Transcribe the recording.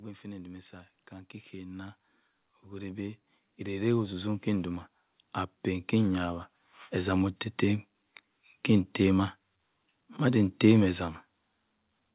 isama otim-tam kim tamah madi tem etam.